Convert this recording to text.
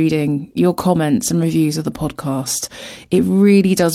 reading your comments and reviews of the podcast. It really does